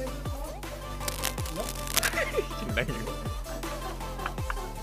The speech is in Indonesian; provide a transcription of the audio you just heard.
Sinda yun.